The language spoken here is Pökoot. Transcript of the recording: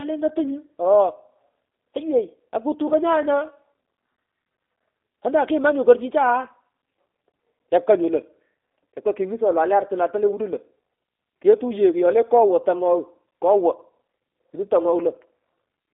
nyale ng’otunyu ooh eiywei akutukoy nyae nya antankimanyu ko chichae kepka nyu lo kepka kengis wolay le are wola le artun wolay le wudun lo ketuyeo kyole kowo tangong kowe nyini tangogh lo